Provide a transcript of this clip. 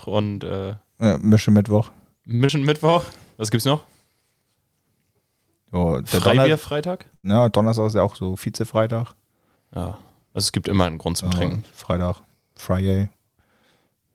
und. Äh, ja, Mission Mittwoch. Mission Mittwoch. Was gibt's noch? Oh, Freitag? Ja, Donnerstag ist ja auch so Vize-Freitag. Ja. Also es gibt immer einen Grund zum ja, Trinken. Freitag, Friday.